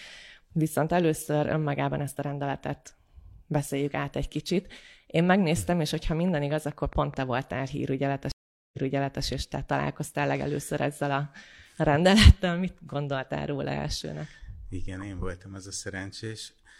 Viszont először önmagában ezt a rendeletet beszéljük át egy kicsit. Én megnéztem, és hogyha minden igaz, akkor pont te voltál hírügyeletes, és te találkoztál legelőször ezzel a rendelettel. Mit gondoltál róla elsőnek? Igen, én voltam az a szerencsés.